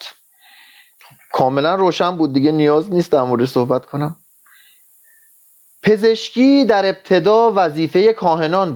کاملا روشن بود دیگه نیاز نیست در مورد صحبت کنم پزشکی در ابتدا وظیفه کاهنان